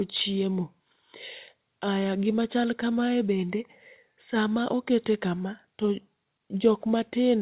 chiemo. Aya gima chal kame bende sama okete kama, to jok matindo